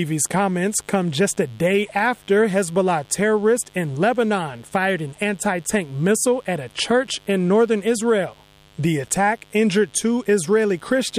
Levy's comments come just a day after Hezbollah terrorists in Lebanon fired an anti tank missile at a church in northern Israel. The attack injured two Israeli Christians,